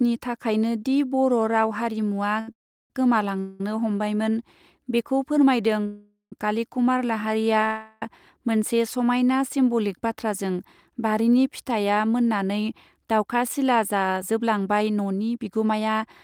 थाखायनोदि बर राव हारिमुवा गोमालांनो हमबायमोन बेखौ फोरमायदों कालीकुमार लाहारीआ मोनसे समायना सिम्ब लिक बाथ्राजों बारिनि फिथाइया मन्नानै दावखा सिला जाजोबलांबाय न नि बिगुमाया